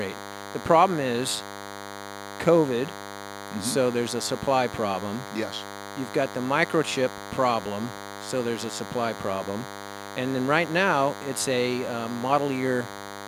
great. The problem is COVID, mm-hmm. so there's a supply problem. Yes. You've got the microchip problem, so there's a supply problem, and then right now it's a uh, model year